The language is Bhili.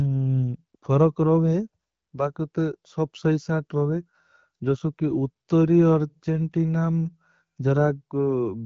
फरक रोवे, बाकुत सब सईसाट रोवे। जसो कि उत्तरी अर्जेंटिनान जराग